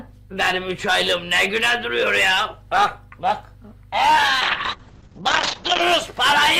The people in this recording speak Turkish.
Benim üç aylığım ne güne duruyor ya? Bak bak. Ee, bastırırız parayı,